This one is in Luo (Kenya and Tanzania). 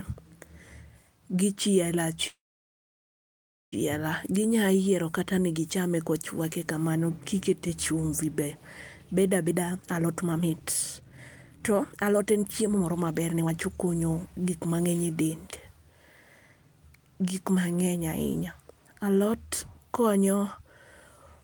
to gichielo achiela, ginya yiero ni gichame kochuake kamano gikete chumbi be bedo abeda alot mamit. To alot en chiemo moro maber newach okonyo gik mang'eny edel, gik mang'eny ahinya. Alot konyo